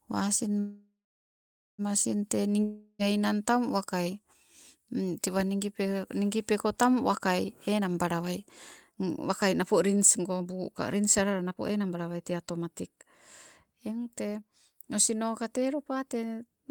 wasing masin te nigipeainang tang wakai tewa nipo, nigipeko tang wakai enangbalawai. Wakai napo rins go buu ka rins alala napo enangbala wai tee atomatik. Eng te osinoka tee lopa tee,